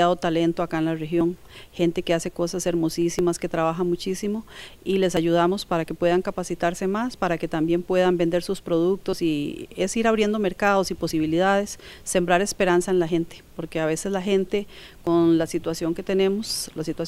talento acá en la región, gente que hace cosas hermosísimas, que trabaja muchísimo y les ayudamos para que puedan capacitarse más, para que también puedan vender sus productos y es ir abriendo mercados y posibilidades, sembrar esperanza en la gente, porque a veces la gente con la situación que tenemos, la situación